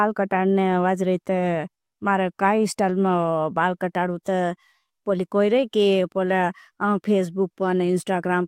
बाल कटाड़ने वाज रहा हूँ। मारे काई स्टाल में बाल कटाड़ने वाज रहा हूँ। मैं पूछ रहा हूँ कि